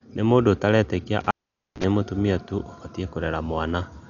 nĩ mũndũ ũtaretĩkĩa nĩ mũtũmĩa tũ ũbatĩe kũrera cĩana